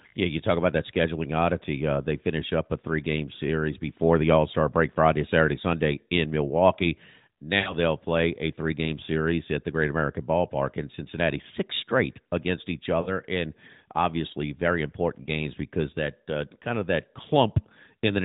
Yeah, you talk about that scheduling oddity. Uh, they finish up a three game series before the All Star break Friday, Saturday, Sunday in Milwaukee. Now they'll play a three game series at the Great American Ballpark in Cincinnati, six straight against each other. And obviously, very important games because that uh, kind of that clump in the